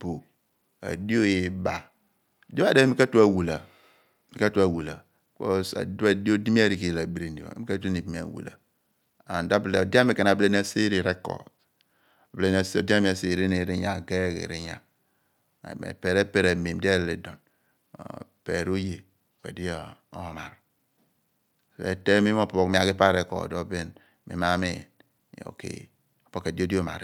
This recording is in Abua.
adio iḅah dio pho adiphe mi ka/tue ạwula because opo ku adio di mi aaru abinni pho ku ode ayer abile ni ken aseere record abile ageeghi riinya mo opeer amem di erol idum opeer oye ku edi oomar ku eteeny dio pho adiphe bin mi maghi pa record pho nyi so ophon ku adio di uumar